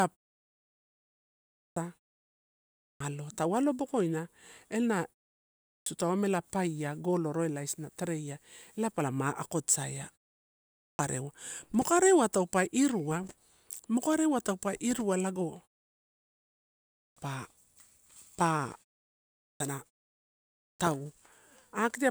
aloa tau alo bokoina ena isu tau amela paia golo roila isina tereiai ela palama akotosaia mokareu, mokareu ai taupe irua mokareu ai taupe irua lago pa pa asana tau. Akitiai